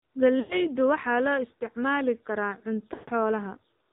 Galaydu waxaa loo isticmaali karaa cunto xoolaha.